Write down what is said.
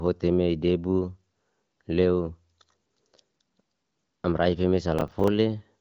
luhutime idebu lew, am raifime salafole,